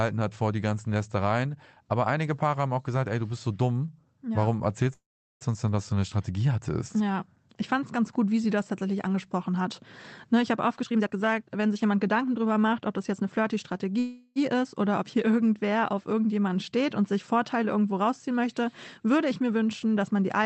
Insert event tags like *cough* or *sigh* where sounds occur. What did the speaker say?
gehalten hat vor die ganzen Lästereien. Aber einige Paare haben auch gesagt, ey, du bist so dumm. Ja. Warum erzählst du uns denn, dass du eine Strategie hattest? Ja ich fand es ganz gut, wie sie das tatsächlich angesprochen hat. Ne, ich habe aufgeschrieben, sie hat gesagt, wenn sich jemand Gedanken darüber macht, ob das jetzt eine flirty Strategie ist oder ob hier *laughs* irgendwer auf irgendjemanden steht und sich Vorteile irgendwo rausziehen möchte, würde ich mir wünschen, dass man die